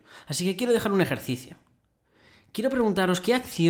Así que quiero dejar un ejercicio. Quiero preguntaros qué acción